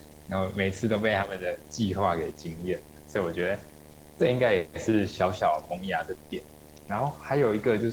然后每次都被他们的计划给惊艳，所以我觉得这应该也是小小萌芽的点。然后还有一个就